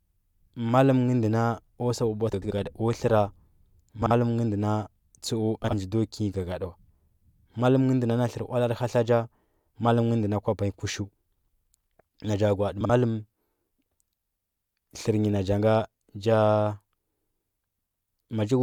mallum ngɚ ndɚ na o sa bwabwatɚu gagaɗa o tlɚrɚ mallum ngɚ ndɚ tsuɚ a ndɚ ndo ki nyi gagaɗɚu wa mallum ngɚ ndɚ na tlɚr oal ɗi hatla nja mallu ngɚ ndɚ na kwoba nyi kushiu na ja gwa’aɗi mallum tlɚr nyi na ja a nja- ma gɚ